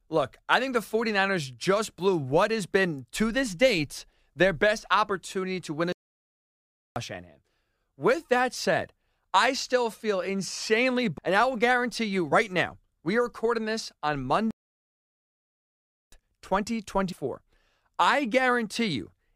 Look, I think the 49ers just blew what has been, to this date, their best opportunity to win a Shanahan. With that said, I still feel insanely bullish And I will guarantee you right now, we are recording this on Monday, 2024. I guarantee you,